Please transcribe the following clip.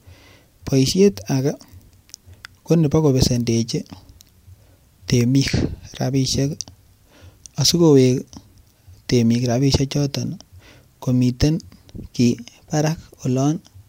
boishet age ko nebo kobesendechi temik rabishek asikowek temik rabishe choton komiten kii barak olon